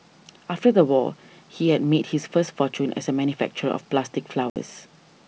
after the war he had made his first fortune as a manufacturer of plastic flowers